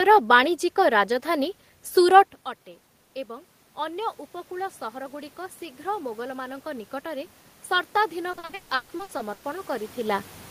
ବାଣିଜ୍ୟିକ ରାଜଧାନୀ 'ସୁରଟ' ଅଟେ ଏବଂ ଅନ୍ୟ ଉପକୂଳ ସହରଗୁଡ଼ିକ ଶୀଘ୍ର ମୋଗଲମାନଙ୍କ ନିକଟରେ ସର୍ତ୍ତାଧୀନଭାବେ ଆତ୍ମସମର୍ପଣ କରିଥିଲା